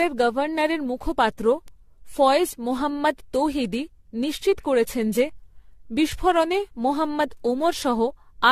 গভর্নরের মুখপাত্র ফয়েজ মোহাম্মদ তৌহিদি নিশ্চিত করেছেন যে বিস্ফোরণে মোহাম্মদ ওমর সহ